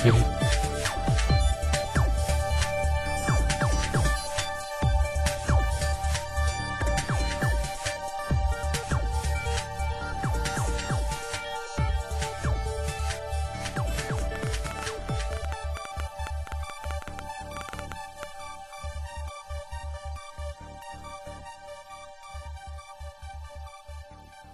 video.